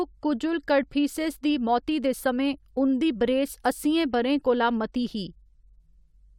कुजुल कड़फिसेस, दी मौती दे समें उं'दी बरेस अस्सियें ब'रें कोला मती ही।